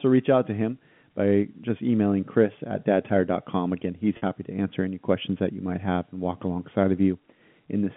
reach out to him by just emailing chris at dadtired.com. Again, he's happy to answer any questions that you might have and walk alongside of you in this